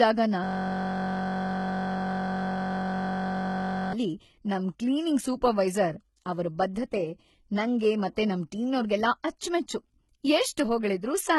ಜಾಗನ ನಮ್‌ cleaning supervisor ಅವ್ರ್‌ ಬದ್ಧತೆ ನಂಗೆ ಮತ್ತೆ ನಮ್‌ ಟೀಮ್ನೋರ್ಗೆಲ್ಲ ಅಚ್ಮೆಚ್ಚು; ಎಷ್ಟ್ ಹೊಗಳಿದ್ರೂ